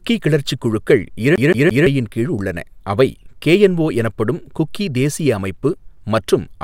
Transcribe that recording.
cookie கிளர்ச்சிக் குழுக்கள் இரண்டு குடையின் கீழ் உள்ளன அவை கேஎன்ஓ எனப்படும் குக்கி தேசிய அமைப்பு மற்றும்